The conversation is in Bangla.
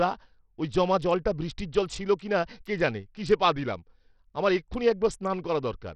ওই জমা জলটা বৃষ্টির জল ছিল না; কে জানে কিসে পা দিলাম। আমার এক্ষুণি একবার স্নান করা দরকার।